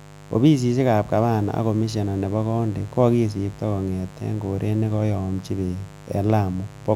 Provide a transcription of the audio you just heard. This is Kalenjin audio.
Ofisisiekab kabana ak komisiona nebo koundi ko kokisibto kong'eten koret nekiyomchi beek en Lamu,